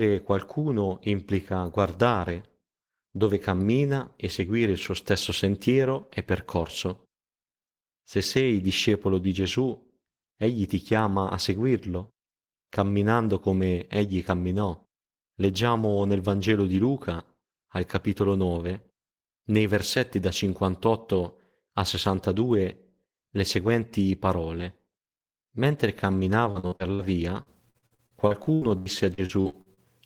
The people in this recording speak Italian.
qualcuno implica guardare dove cammina e seguire il suo stesso sentiero e percorso. Se sei discepolo di Gesù, egli ti chiama a seguirlo, camminando come egli camminò. Leggiamo nel Vangelo di Luca, al capitolo 9, nei versetti da 58 a 62, le seguenti parole. Mentre camminavano per la via, qualcuno disse a Gesù,